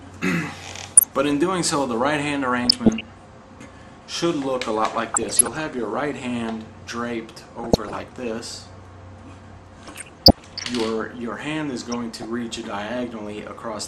but in doing so, the right hand arrangement should look a lot like this. You'll have your right hand draped over like this, your, your hand is going to reach diagonally across